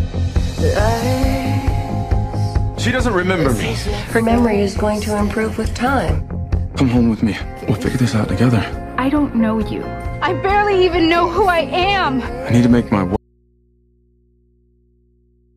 She doesn't remember me. Her memory is going to improve with time. Come home with me. We'll figure this out together. I don't know you. I barely even know who I am. I need to make my wife